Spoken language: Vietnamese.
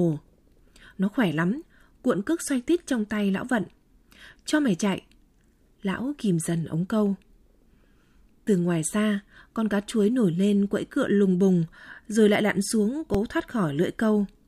hồ. Nó khỏe lắm, cuộn cước xoay tít trong tay lão vận. Cho mày chạy. Lão kìm dần ống câu. Từ ngoài xa, con cá chuối nổi lên quẫy cựa lùng bùng, rồi lại lặn xuống cố thoát khỏi lưỡi câu.